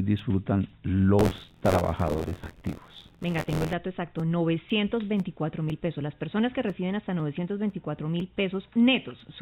disfrutan los trabajadores activos. Venga, tengo el dato exacto, 924 mil pesos. Las personas que reciben hasta 924 mil pesos netos,